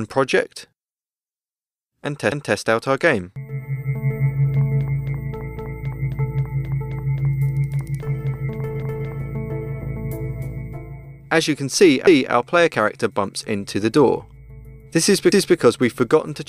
project and test out our game. As you can see, our player character bumps into the door. This is because we've forgotten to